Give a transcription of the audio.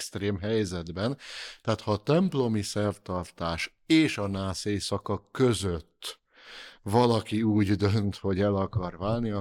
extrém helyzetben. Tehát ha a templomi szertartás és a nász éjszaka között valaki úgy dönt, hogy el akar válni,